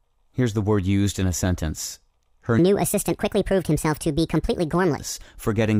Here's the word used in a sentence. Her new assistant quickly proved himself to be completely gormless, forgetting